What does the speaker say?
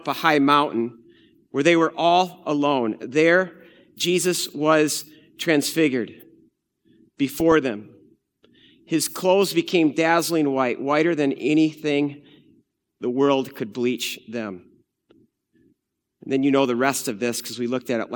a high mountain where they were all alone. There, Jesus was transfigured before them. His clothes became dazzling white, whiter than anything the world could bleach them. And then you know the rest of this because we looked at it